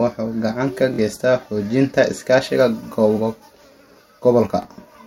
wuxuu gacan ka geystaa xoojinta iskaashiga gobolka.